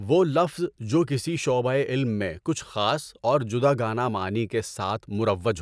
وہ لفظ جو کسی شعبۂِ علم میں کچھ خاص اور جداگانہ معانی کے ساتھ مُرَوَّج